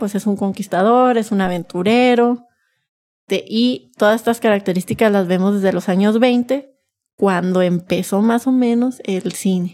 Pues es un conquistador, es un aventurero, y todas estas características las vemos desde los años 20, cuando empezó más o menos el cine.